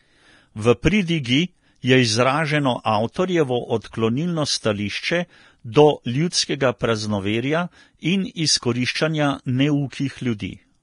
V pridigi je izraženo avtorjevo odklonilno stališče do ljudskega praznoverja in izkoriščanja neukih ljudi.